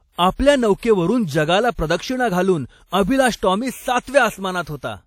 आपल्या नौकेवरून जगाला प्रदक्षिणा घालून अभिलाष टॉमी सातव्या आसमानात होता.